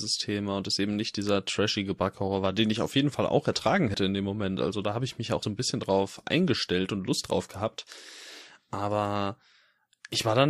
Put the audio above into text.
dieses Thema und es eben nicht dieser trashige Backhorror war, den ich auf jeden Fall auch ertragen hätte in dem Moment. Also da habe ich mich auch so ein bisschen drauf eingestellt und Lust drauf gehabt. Aber ich war dann